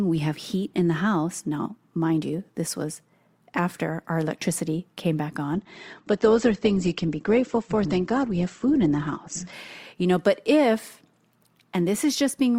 We have heat in the house now, mind you. This was after our electricity came back on. But those are things you can be grateful for. Mm-hmm. Thank God we have food in the house. Mm-hmm. You know, but if and this is just being